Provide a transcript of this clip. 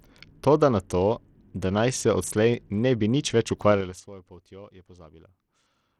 Toda na to, da naj se odslej ne bi nič več ukvarjale s svojo poltjo, je pozabila.